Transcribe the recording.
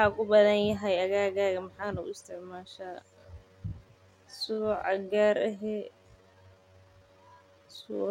ku badan yahay agaaga asaga